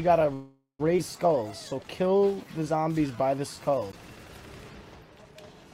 gotta raise these skulls. So kill the zombies by the skulls.